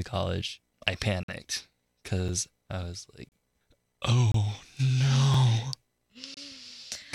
college, I panicked because I was like, oh no.